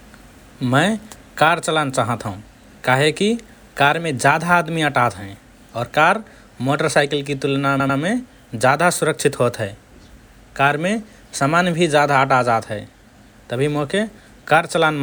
मए कार चलान चाहत हओँ । काहेकि कारमे जाधा आदमी अटात हएँ और कार मोटरसाइकलकि तुलनामे जाधा सुरक्षित होत हए । कारमे समान भि जाधा अटाजात हए । तभि मोके कार चलान